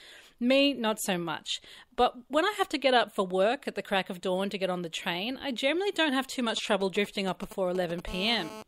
Me, not so much. But when I have to get up for work at the crack of dawn to get on the train, I generally don't have too much trouble drifting off before 11 pm.